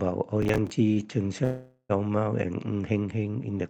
about Owyang Chi Chen Show Mao and Ng Eng Hen in the